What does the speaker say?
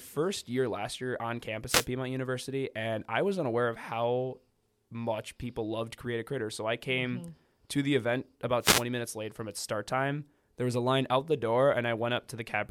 first year last year on campus at Piedmont University, and I was unaware of how much people loved Create a Critter. So I came mm-hmm. to the event about 20 minutes late from its start time. There was a line out the door, and I went up to the cab